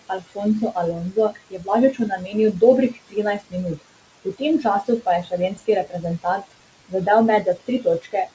Alfonso Alonso je Blažiču namenil dobrih trinajst minut, v tem času pa je slovenski reprezentant zadel met za tri točke,